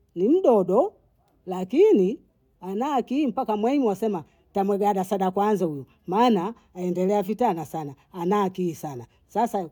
Ni mdodo, lakini anaa akili mpaka mwenye wasema tamugwa dasa kwanza uyu, maana anaendelea vitana sana, anaa akili sana, sasa